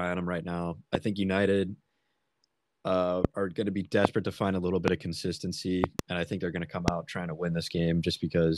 on him right now. I think United uh, are going to be desperate to find a little bit of consistency, and I think they're going to come out trying to win this game just because